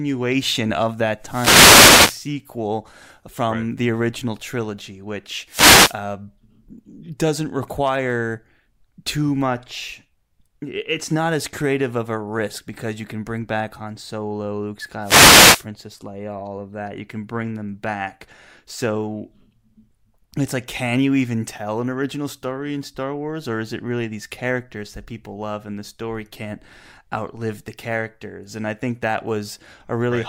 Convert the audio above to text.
continuation of that timeline. It's a sequel from right. the original trilogy, which uh, doesn't require too much it's not as creative of a risk because you can bring back Han Solo, Luke Skywalker, Princess Leia, all of that. You can bring them back. So it's like, can you even tell an original story in Star Wars, or is it really these characters that people love and the story can't outlive the characters? And I think that was a really right.